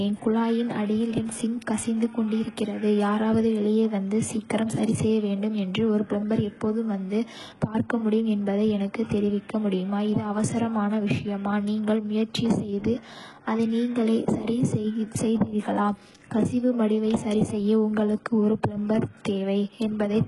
குழாயின் அடியில் என் சின்க் கசிந்து கொண்டிருக்கிறது, யாராவது வெளியே வந்து சீக்கிரம் சரி செய்ய வேண்டும். ஒரு பிளம்பர் எப்போது வந்து பார்க்க முடியும் என்பதை எனக்குத் தெரிவிக்க முடியுமா. இது அவசரமான விஷயமா. நீங்கள் முயற்சி செய்து அதை நீங்களே சரிசெய்தீர்களா. கசிவு மடுவை சரிசெய்ய உங்களுக்கு ஒரு பிளம்பர் தேவை என்பதைத்